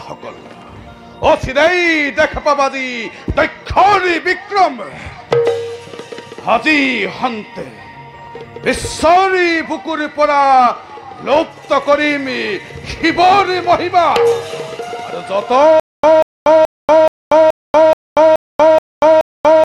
অচিনাই দেখা দেখ যি দক্ষৰী বিক্ৰম হাজি হন্তে বিশ্বৰী বুকুৰ পৰা লুপ্ত কৰিম শিৱৰি মহিমা আৰু যত